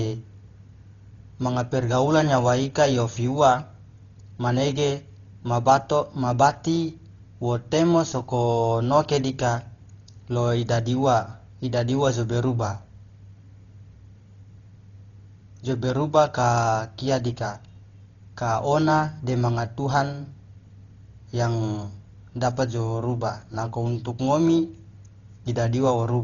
manga pergaulan nyawa ika iofi uwa manege mabato mabati wo temo sokonoke dika lo idadi uwa idadi uwa jo beruba jo beruba ka kia dika ka ona de manga tuhan yang dapat jo ruba nako untuk ngomi idadi uwa wa ruba.